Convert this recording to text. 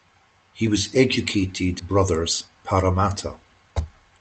He was educated Brothers, Parramatta.